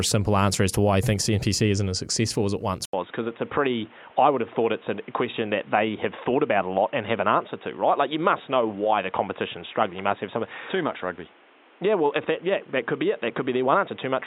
a simple answer as to why he thinks the NPC isn't as successful as it once was, because it's a pretty. I would have thought it's a question that they have thought about a lot and have an answer to, right? Like you must know why the competition's struggling. You must have something. Too much rugby. Yeah, well, if that yeah, that could be it. That could be their one answer. Too much